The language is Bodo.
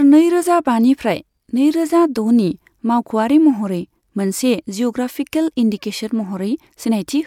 नैरोजा बानिफ्राय नैरोजा द'नि मावख'आरि महरै मोनसे जिअ'ग्राफिकेल इन्दिकेसन महरै सिनायथि